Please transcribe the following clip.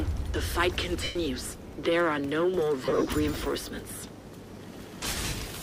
The fight continues. There are no more rogue reinforcements.